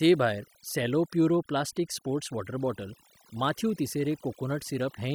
ते भायर, Cello Puro plastic sports water bottle, Mathew तिसेरे कोकोनट सिरप हेंय